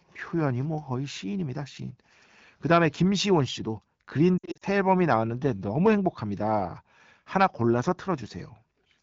표현이 뭐 거의 시인입니다, 시인. 그 다음에 김시원 씨도 그린데이 새 앨범이 나왔는데 너무 행복합니다. 하나 골라서 틀어주세요.